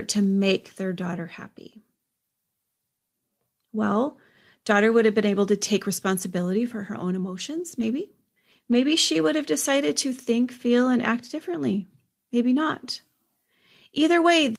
to make their daughter happy. Well, daughter would have been able to take responsibility for her own emotions, maybe. Maybe she would have decided to think, feel, and act differently. Maybe not. Either way,